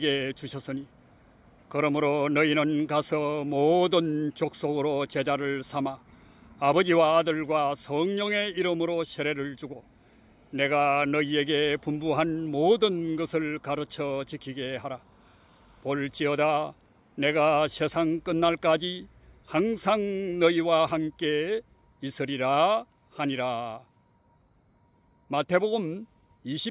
내게 주셨으니 그러므로 너희는 가서 모든 족속으로 제자를 삼아 아버지와 아들과 성령의 이름으로 세례를 주고 내가 너희에게 분부한 모든 것을 가르쳐 지키게 하라 볼지어다 내가 세상 끝날까지 항상 너희와 함께 있으리라 하니라. 마태복음